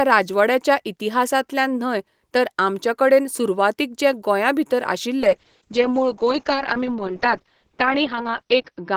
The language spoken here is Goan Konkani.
राजवाड्याच्या इतिहासांतल्यान न्हय तर आमच्या कडेन सुरवातीक जे गोंया भितर आशील्ले जे मूळ गोंयकार आमी म्हणटात ताणी हांगा एक